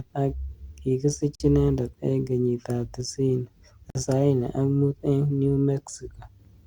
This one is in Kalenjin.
ak kikisich inendet eng Kenyit ab tisaini ak mut eng New Mexico.